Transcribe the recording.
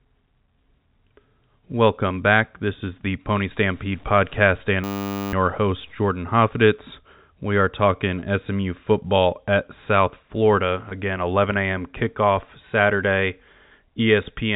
Welcome back. This is the Pony Stampede podcast, and your host, Jordan Hoffeditz. We are talking SMU football at South Florida. Again, 11 a.m. kickoff Saturday, ESPNU